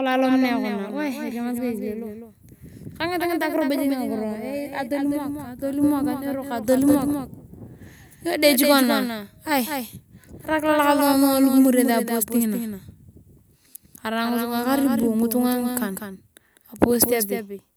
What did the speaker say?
ani alomoni kona anemuns ke ekile lo kengitngitak ngakiro atolumok. atotemok tarai kilalak suwa lukimonia apos ngina arai ngitunga ngikan apost apei